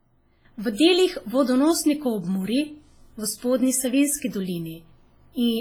V delih vodonosnikov ob Muri, v Spodnji Savinjski dolini